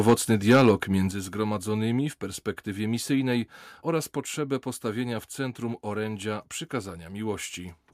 owocny dialog między zgromadzonymi w perspektywie misyjnej oraz potrzebę postawienia w centrum orędzia przykazania miłości